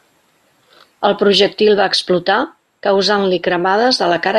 El projectil va explotar, causant-li cremades a la cara